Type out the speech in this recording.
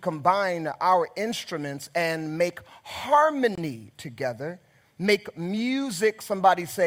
combine our instruments and make harmony together, make music, somebody say,